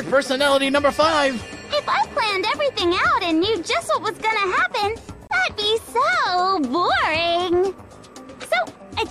personality number five! If I planned everything out and knew just what was gonna happen, that'd be so boring! So, I